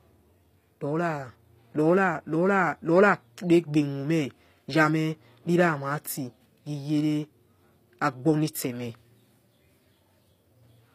ora ora ora regbe mumeyameh niramati ghiyere wa gbonitsehmeh